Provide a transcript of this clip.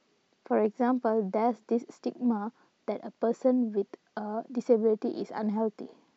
for example there's this stigma that a person with a disability is unhealthy